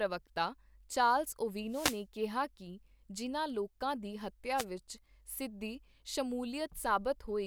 ਪ੍ਰਵਕਤਾ Charles Ovino ਨੇ ਕਿਹਾ ਕਿ ਜਿਨ੍ਹਾਂ ਲੋਕਾਂ ਦੀ ਹੱਤਿਆ ਵਿੱਚ ਸਿੱਧੀ ਸ਼ਮੂਲੀਅਤ ਸਾਬਤ